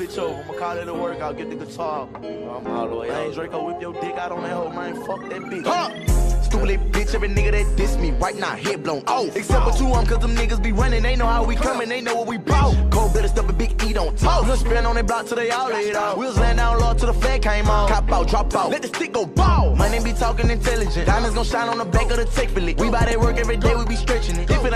bitch over. I'ma call it a workout, get the guitar. I'm all the way. I ain't Draco, whip your dick out on that hoe, man. Fuck that bitch. Huh! Stupid bitch, every nigga that diss me, right now head blown off. Except for two, I'm cause them niggas be running, they know how we coming, they know what we bout. Cold better stuff a big E don't talk. We'll spin on that block till they all laid out. Wheels laying down low till the Fed came on. Cop out, drop out, let the stick go ball. Money be talking intelligent, diamonds gon' shine on the back of the tech fillet. We buy that work every day, we be stretching it. If it